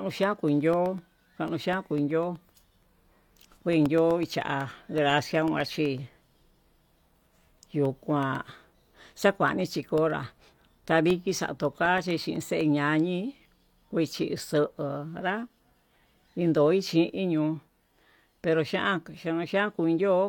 xhian kun yo'o kaun chian kun yo'ó, kuachio xhia gracia kuaxii yo'o njuan chakuani chi konrá tandiki cha'a xukaxi kuan tuu ñañii, kuichi xo'o nrá kindoi xhi'i iño pero xhian xhian kui yo'o